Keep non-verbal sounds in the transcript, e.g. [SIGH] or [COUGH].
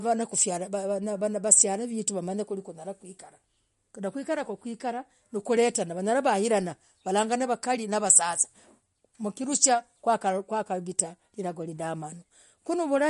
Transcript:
na vasialah wasiialah vetuu wamanye kwakwikarah na kwikara kwikara nikuletena wanyolah ulilanah walagen [HESITATION] vakalii na vasazaa mkirushia kwaka vitah virango vidamanuu ku. no,